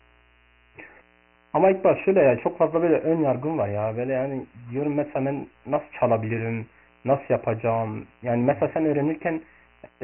Ama ilk baş şöyle ya çok fazla böyle ön yargım var ya. Böyle yani diyorum mesela ben nasıl çalabilirim? Nasıl yapacağım? Yani mesela sen öğrenirken e,